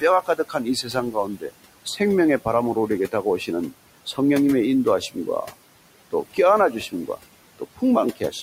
뼈가 가득한 이 세상 가운데 생명의 바람으로 우리에게 다가오시는 성령님의 인도하심과 또 껴안아 주심과 또 풍만케 하심이